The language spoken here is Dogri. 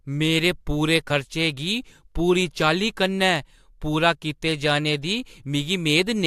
मेरे पूरे खर्चें गी पूरी चाल्ली कन्नै पूरा कीते जाने दी मिगी मेद